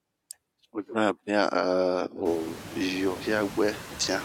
Zuɛn pian a yio hiabuɛ pian.